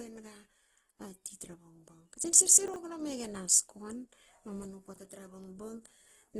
enga ti tra bongbong. katsin sir- siru megen a skon mamana pota tra bongbong.